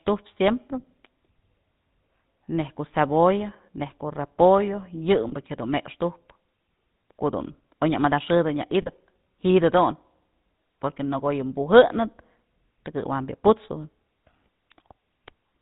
mëxtup siemprem neyj ko'o cecolla, neyj ko'o repollo yë bëkyë dun mextujpë ko'o dun oynyë madaxk xëyë nya i'idëp ji'idë dun porque në ko'o yë pujë'ënët tëkëwam yë put'spë.